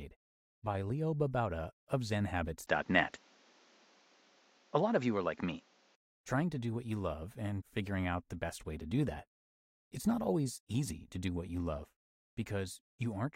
by Leo Babauta of ZenHabits.net. A lot of you are like me, trying to do what you love and figuring out the best way to do that. It's not always easy to do what you love because you aren't